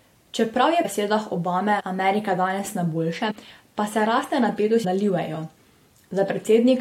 Čeprav je besedah Obame Amerika danes na boljšem, pa se rasne napetosti nadaljujejo, za predsednika